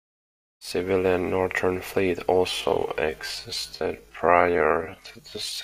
A civilian Northern Fleet also existed prior to the